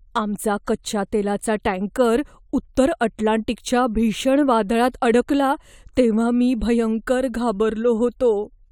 आमचा कच्च्या तेलाचा टँकर उत्तर अटलांटिकच्या भीषण वादळात अडकला तेव्हा मी भयंकर घाबरलो होतो.